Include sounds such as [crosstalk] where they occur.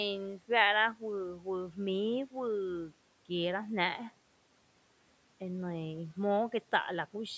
juⱥⱥ’ra juyy [hesitation] juyy jmíi juyy kiera’ jnáá’’ jmóó kieta’ laku